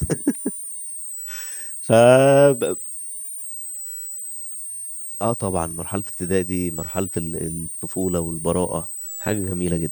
ف اه طبعا مرحله ابتدائي دي مرحله ال- الطفوله والبراءه حاجه جميله جدا